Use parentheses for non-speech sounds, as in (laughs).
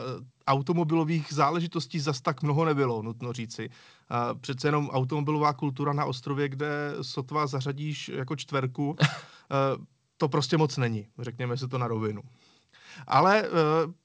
eh, automobilových záležitostí zas tak mnoho nebylo, nutno říci. Eh, přece jenom automobilová kultura na ostrově, kde sotva zařadíš jako čtverku, (laughs) to prostě moc není, řekněme si to na rovinu. Ale